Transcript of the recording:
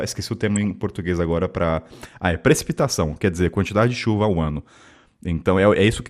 Esqueci o termo em português agora para. Ah, é precipitação, quer dizer, quantidade de chuva ao ano. Então é, é isso que